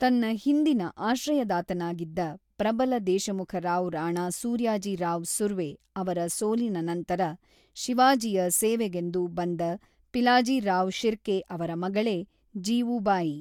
ತನ್ನ ಹಿಂದಿನ ಆಶ್ರಯದಾತನಾಗಿದ್ದ ಪ್ರಬಲ ದೇಶಮುಖ ರಾವ್ ರಾಣಾ ಸೂರ್ಯಾಜಿರಾವ್ ಸುರ್ವೆ ಅವರ ಸೋಲಿನ ನಂತರ ಶಿವಾಜಿಯ ಸೇವೆಗೆಂದು ಬಂದ ಪಿಲಾಜಿರಾವ್ ಶಿರ್ಕೆ ಅವರ ಮಗಳೇ ಜೀವೂಬಾಯಿ.